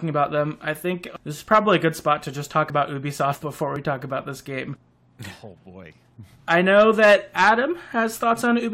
about them, I think this is probably a good spot to just talk about Ubisoft before we talk about this game. Oh boy. I know that Adam has thoughts on